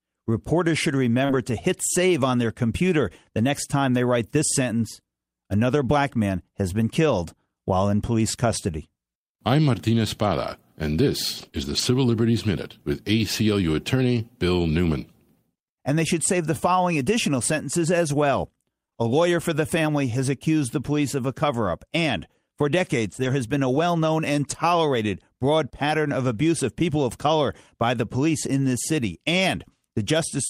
Reporters should remember to hit save on their computer the next time they write this sentence Another black man has been killed while in police custody. I'm Martina Espada, and this is the Civil Liberties Minute with ACLU attorney Bill Newman. And they should save the following additional sentences as well. A lawyer for the family has accused the police of a cover up, and for decades, there has been a well known and tolerated broad pattern of abuse of people of color by the police in this city. And the Justice